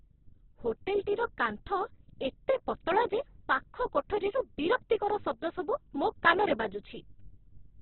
ହୋଟେଲଟିର କାନ୍ଥ ଏତେ ପତଳା ଯେ ପାଖ କୋଠରୀରୁ ବିରକ୍ତିକର ଶବ୍ଦସବୁ ମୋ କାନରେ ବାଜୁଛି।